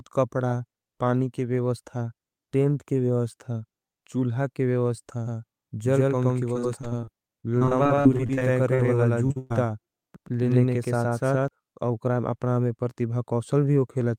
कपड़ा पानी के विवस्था टेंथ के विवस्था। चुलह के विवस्था जल पंग के विवस्था लंबा धूरी तय करेवला। जूता लेने के साथ साथ अपना में पर्तिभा कौसल भी होखेला।